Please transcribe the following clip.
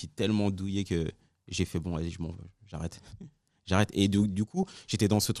tellement douillé que j'ai fait bon, allez, je m'en j'arrête. j'arrête. Et du, du coup, j'étais dans ce